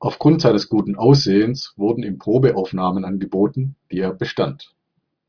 Aufgrund seines guten Aussehens wurden ihm Probeaufnahmen angeboten, die er bestand.